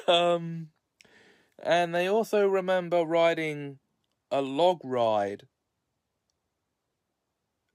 um, and they also remember riding a log ride.